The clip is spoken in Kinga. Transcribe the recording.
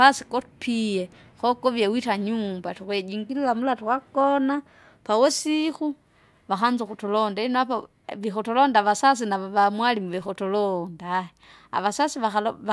pasikopie kokovie wita nyung'umba tukwijingilila mula tukakona pavusiku vakaanza ukutulonda inoapa, avitulonda avasasi navava mwalimu vikutulonda aya. Avasasi vakalo-